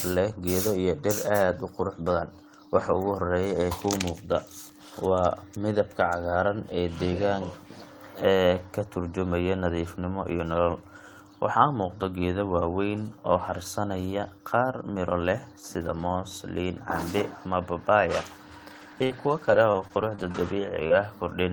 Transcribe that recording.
leh geedo iyo dhir aad u qurux badan waxa ugu horreya ee ku muuqda waa midabka cagaaran ee deeganka ee ka turjumaya nadiifnimo iyo nolol. Waxaa muuqdo geedo waaweyn oo hadhsanaya qaar miro leh sida moos ,liin, cambe ama babaya iyo kuwa kale oo quruxda dabiiciga ah kordhinaya.